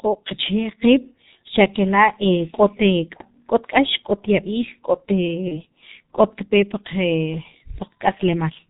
toq'oob' qaqchijij qiib' xa' kela' k'ot k'ot kipe pi qak'aslemaal.